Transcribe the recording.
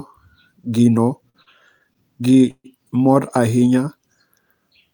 gino gi mor ahinya